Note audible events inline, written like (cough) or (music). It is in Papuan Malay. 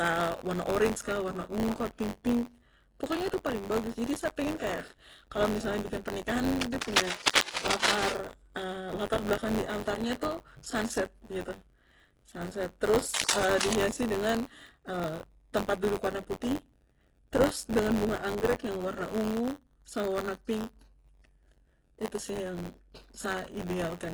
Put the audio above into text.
entah warna orange kah ungu kah pink pink kah jadi sa pengen kaya kalo misalnya bikin pernikahan de punya latar (hesitation) latar belakang di altarnya itu sunset begitu sunset trus (hesitation) di hiasi dengan (hesitation) tempat duduk warna putih trus dengan bunga angrek yang warna ungu sama warna pink itu su yang sa idealkan